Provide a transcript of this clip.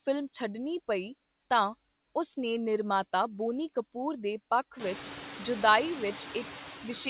film ਛੱਡਣੀ ਪਈ, ਤਾਂ ਉਸ ਨੇ ਨਿਰਮਾਤਾ ਬੋਨੀ ਕਪੂਰ ਦੇ ਪੱਖ ਵਿੱਚ 'ਜੁਦਾਈ' ਵਿੱਚ ਇੱਕ ਵਿਸ਼ੇਸ਼